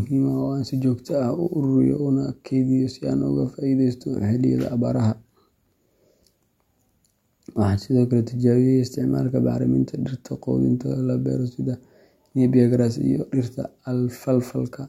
muhiim ah oo aan si joogto ah u ururiyo una kaydiyo si aan uga faa’iidaysto xilliyada abaaraha. Waxaan sidoo kale tijaabiyey isticmaalka bacriminta dhirta quudinta loo beero sida Napier grass iyo dhirta Alfalfaka.